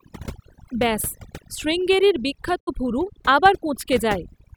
ব্যস, শ্রীঙ্গেরির বিখ্যাত ভুরু আবার কুঁচকে যায়।